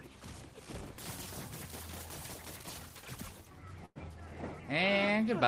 And goodbye.